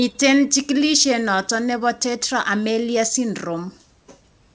Miten chikilisiet noton nebo tetra amelia syndrome